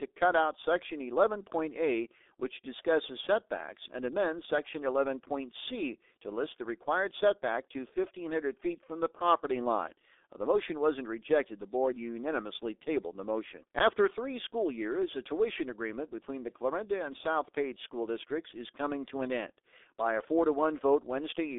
to cut out Section 11.A, which discusses setbacks, and amend Section 11.C to list the required setback to 1,500 feet from the property line. Uh, the motion wasn't rejected. The board unanimously tabled the motion. After three school years, a tuition agreement between the Clarinda and South Page school districts is coming to an end. By a 4 to 1 vote Wednesday